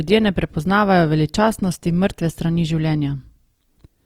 ljudje ne prepoznavajo veličastnosti mrtve strani življenja?